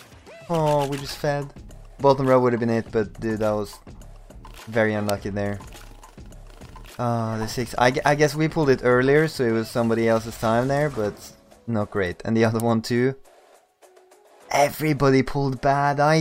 Oh, we just fed. Bolt row would have been it, but dude, that was very unlucky there. Uh, the six. I, I guess we pulled it earlier, so it was somebody else's time there, but not great. And the other one too. Everybody pulled bad